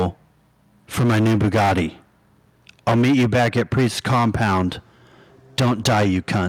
for my new Bugatti. I'll meet you back at Priest's compound. Don't die, you cunts.